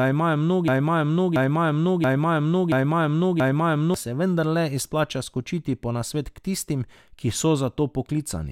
ga se vendarle izplača skočiti po nasvet k tistim, ki so zato poklicani.